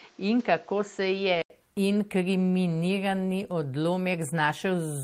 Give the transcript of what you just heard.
In kako se je inkriminirani odlomek znašel